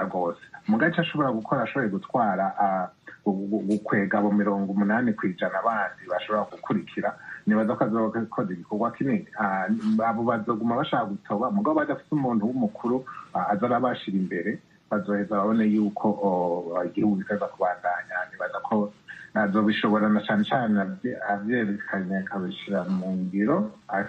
rwose umugabo icyo ashobora gukora ashoboye gutwara gukwega abo mirongo umunani ku ijana bandi bashobora gukurikira ntibaza ko azakoze igikorwa kinini abo bazaguma bashaka gutoba mugabo badafite umuntu w'umukuru aza arabashira imbere bazoheza babone yuko igihugu bikaza kubandanya ntibaza ko azobishobora na cyane cyane abyerekanye akabishyira mu ngiro